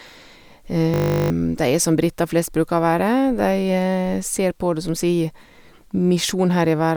De er som briter flest bruker å være, de ser på det som si misjon her i verda